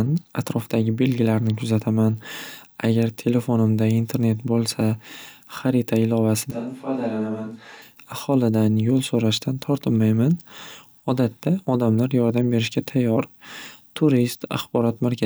atrofdagi belgilarni kuzataman agar telefonimda internet bo'lsa xarita ilovasidan foydalanaman aholidan yo'l so'rashdan tortinmayman odatda odamlar yordam berishga tayyor turist axborot